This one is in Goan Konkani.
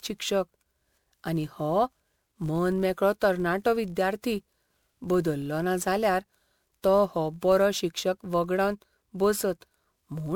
शिक्षक, आनी हो मनमेकळो तरणाटो विद्यार्थी बदल्लोना जाल्यार तो हो बरो शिक्षक वगडावन बसत म्हूण